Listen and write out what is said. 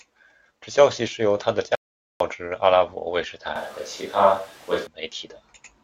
这消息是由他的家告知阿拉伯卫视台和其他国际媒体的。